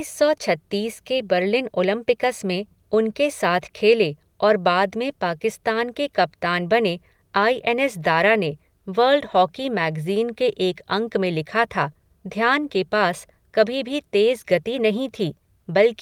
सौ छत्तीस के बर्लिन ओलंपिकस में, उनके साथ खेले, और बाद में पाकिस्तान के कप्तान बने आईएनएस दारा ने, वर्ल्ड हॉकी मैगज़ीन के एक अंक में लिखा था, ध्यान के पास, कभी भी तेज़ गति नहीं थी, बल्कि